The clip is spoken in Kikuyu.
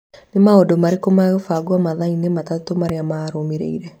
Nĩ maũndũ marĩkũ mekũbangwo mathaa-inĩ matatũ marĩa marũmĩrĩire